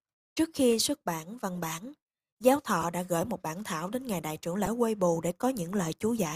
Trước khi xuất bản văn bản, Giáo thọ đã gửi một bản thảo đến ngài đại trưởng lão Quê Bù để có những lời chú giải